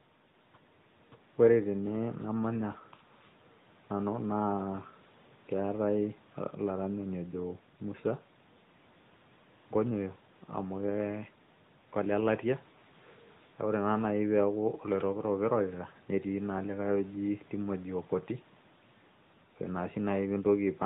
ore tene namanya nanu naa keetay olaranyani ajo musa nkonyoyo amu kee kolelatia kake ore naa naaji peeku oloitokitok kirorita netii naa likay oji Timothy opoti ore naa sii naji piintoki aipang